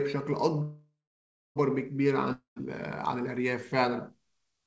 بشكل اكبر بكبير عن ال... عن الارياف فعلا